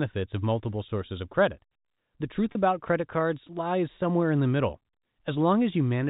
benefits of multiple sources of credit. The truth about credit cards lies somewhere in the middle. As long as you manage